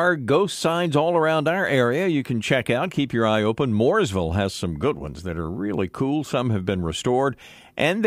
are ghost signs all around our area you can check out. Keep your eye open. Mooresville has some good ones that are really cool. Some have been restored. And